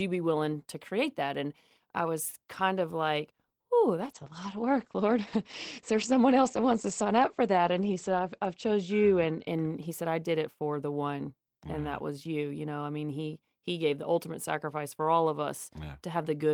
you be willing to create that and i was kind of like Ooh, that's a lot of work, Lord. Is there someone else that wants to sign up for that? And he said, I've, I've chose you. And, and he said, I did it for the one. And that was you. You know, I mean, he, he gave the ultimate sacrifice for all of us yeah. to have the good